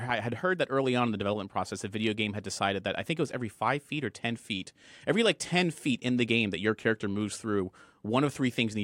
I, had heard that early on in the development process, the video game had decided that I think it was every five feet or 10 feet, every like 10 feet in the game that your character moves through, one of three things